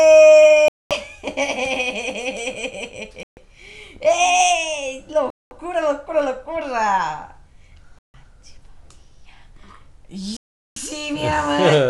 Ei! Ei! Loucura, loucura, loucura! Bate Ixi, minha mãe!